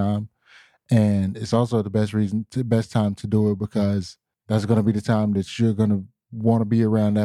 time. And it's also the best reason, the best time to do it because that's going to be the time that you're going to want to be around that